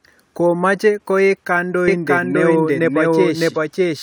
komache koek kandoindet neo nebo jeshi